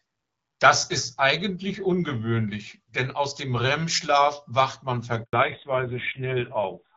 Das ist eigentlich ungewöhnlich, denn aus dem REM-Schlaf wacht man vergleichsweise schnell auf.